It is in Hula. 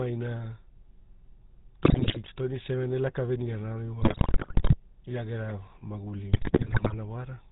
eveamaina Twenti six, Twenti Seven, elakaveniana aonai wa ila gera maguli e namana wara.